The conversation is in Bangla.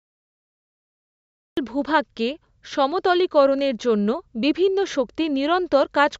ভূভাগকে সমতলীকরণের জন্য বিভিন্ন শক্তি নিরন্তর কাজ